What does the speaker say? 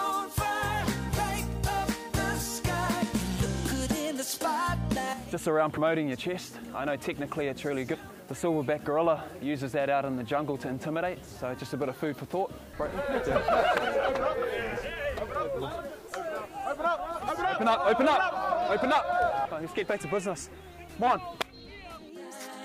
Just around promoting your chest. I know technically it's really good. The silverback gorilla uses that out in the jungle to intimidate, so just a bit of food for thought. open up, open up, open up. Oh, let's get back to business. Come on.